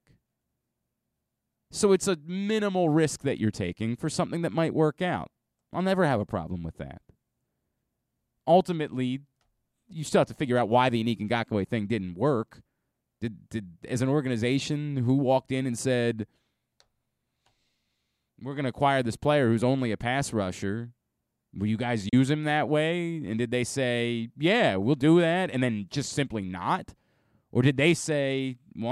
So it's a minimal risk that you're taking for something that might work out. I'll never have a problem with that. Ultimately, you still have to figure out why the Yannick Ngakoue thing didn't work. Did, did as an organization who walked in and said we're going to acquire this player who's only a pass rusher. Will you guys use him that way? And did they say, yeah, we'll do that, and then just simply not? Or did they say, well,